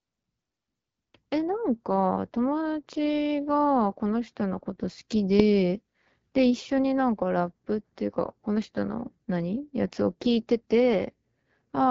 え、なんか、友達がこの人のこと好きで、で、一緒になんかラップっていうか、この人の何やつを聞いてて、あ